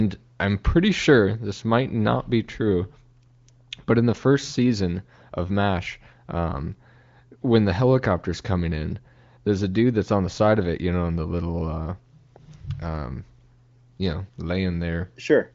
and I'm pretty sure this might not be true, but in the first season of Mash, um, when the helicopter's coming in, there's a dude that's on the side of it, you know, in the little, uh, um, you know, laying there. Sure.